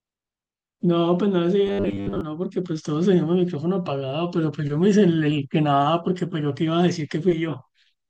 No, pues no se reían o no, porque pues todos teníamos el micrófono apagado, pero pues yo me hice el, el que nada porque pues yo qué iba a decir que fui yo.